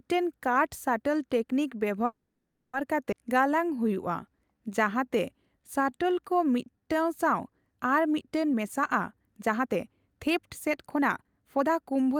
ᱢᱤᱫᱴᱟᱝ ᱠᱟᱴ ᱥᱟᱴᱚᱞ ᱴᱮᱠᱱᱤᱠ ᱵᱮᱣᱦᱟᱨ ᱠᱟᱛᱮ ᱜᱟᱞᱟᱝ ᱦᱩᱭᱩᱜᱼᱟ, ᱡᱟᱸᱦᱟ ᱛᱮ ᱥᱟᱴᱚᱞ ᱠᱚ ᱢᱤᱫ ᱴᱟᱝ ᱥᱟᱣ ᱟᱨ ᱢᱤᱫᱴᱟᱝ ᱢᱮᱥᱟᱜᱼᱟ ᱡᱟᱦᱟᱸᱛᱮ ᱵᱷᱮᱯᱷᱴ ᱥᱮᱫ ᱠᱷᱚᱱᱟᱜ ᱯᱷᱳᱫᱟ ᱠᱩᱢᱵᱷᱚ